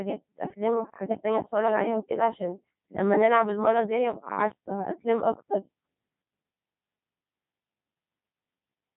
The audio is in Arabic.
حاجات افلام وحاجات تانية اتفرج عليها وكده عشان لما نلعب المرة الجاية ابقى عارفة افلام اكتر